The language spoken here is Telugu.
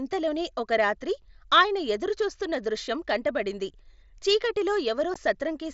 ఇంతలోనే ఒక రాత్రి ఆయన ఎదురుచూస్తున్న దృశ్యం కంటబడింది చీకటిలో ఎవరో సత్రంకేసి